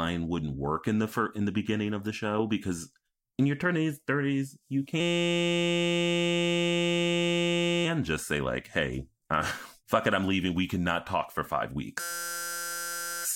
line wouldn't work in the fir- in the beginning of the show because in your 20s, 30s, you can just say, like, hey, uh, fuck it, I'm leaving. We cannot talk for five weeks.